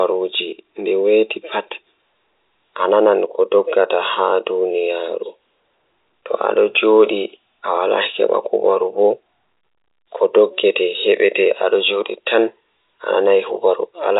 ɗum waawde waɗude, kono ɗum ko nguurndam ngal teddungal. Nde waawde njangol e news, miɗo heɓɓude jeyɓe, fowru laawol, kono mi waawaa njangol, ngal suusude e